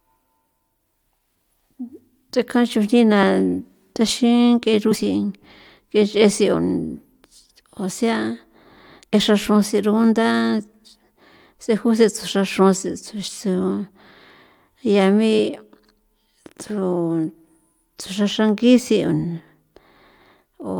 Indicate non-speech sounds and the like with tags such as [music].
[noise] ncheka chujnina taxin ng'erusin ng'e chesion o sea ke xra xrunse rugunda tseju tse xra xruse tsusu ya me [noise] tju tjo xrasangi sion o